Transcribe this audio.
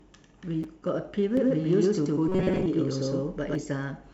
we got a period we used to go there and eat also but it's uh